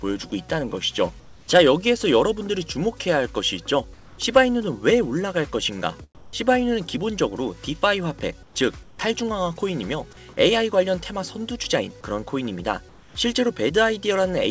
보여 보여주고 있다는 것이죠. 자 여기에서 여러분들이 주목해야 할 것이 있죠. 시바이누는 왜 올라갈 것인가? 시바이누는 기본적으로 디파이 화폐, 즉 탈중앙화 코인이며 AI 관련 테마 선두주자인 그런 코인입니다. 실제로 배드아이디어라는